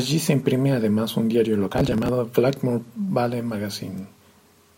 Allí se imprime además un diario local llamado "Blackmore Vale Magazine".